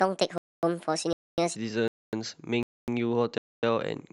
Thong Teck Home for Senior Citizens Meng Yew Hotel and